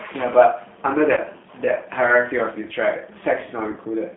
ya but under that that hierarchy of needs right sex is not included